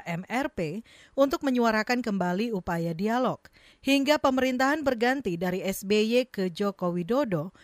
MRP untuk menyuarakan kembali upaya dialog. Hingga pemerintahan berganti dari SBY ke Joko Widodo,